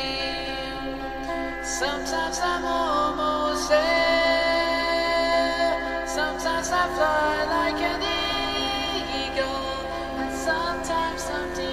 Sometimes I'm almost there. Sometimes I fly like an eagle, and sometimes I'm deep